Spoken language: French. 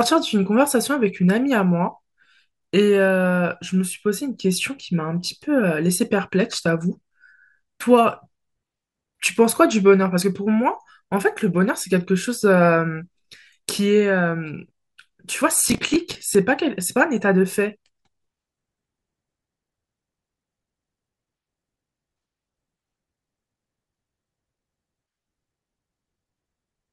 sortir d'une conversation avec une amie à moi et euh, je me suis posé une question qui m'a un petit peu euh, laissé perplexe, je t'avoue. Toi, tu penses quoi du bonheur? Parce que pour moi, en fait, le bonheur, c'est quelque chose euh, qui est, euh, tu vois, cyclique. C'est pas quel- c'est pas un état de fait.